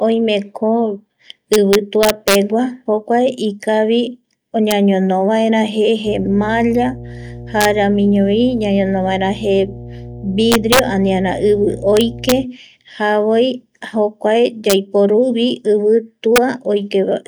oimeko ivituapegua jokuae ikavi ñañono vaera je malla jaeramiñovi ñañonovaera je vidrio aniara ivi oike javoi jokuae yaiporuvi ivitu